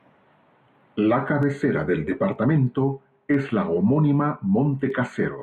La cabecera del departamento es la homónima Monte Caseros.